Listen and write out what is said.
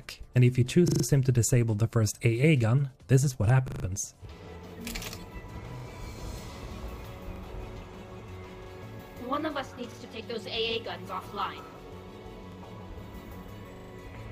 tech, and if you choose him to disable the first AA gun, this is what happens. One of us needs to take those AA guns offline.